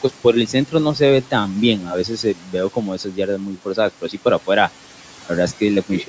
Por el centro no se ve tan bien, a veces eh, veo como esas yardas muy forzadas, pero sí por afuera. La verdad es que le